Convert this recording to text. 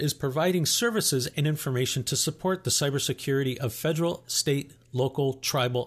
is providing services and information to support the cybersecurity of federal, state, local, tribal,